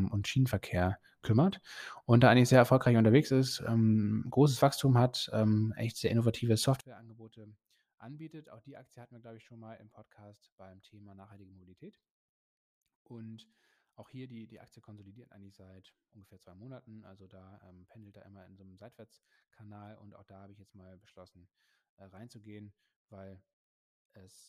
und Schienenverkehr kümmert und da eigentlich sehr erfolgreich unterwegs ist, ähm, großes Wachstum hat, ähm, echt sehr innovative Softwareangebote anbietet. Auch die Aktie hatten wir, glaube ich, schon mal im Podcast beim Thema nachhaltige Mobilität. Und auch hier die, die Aktie konsolidiert eigentlich seit ungefähr zwei Monaten. Also da ähm, pendelt er immer in so einem Seitwärtskanal. Und auch da habe ich jetzt mal beschlossen, äh, reinzugehen, weil es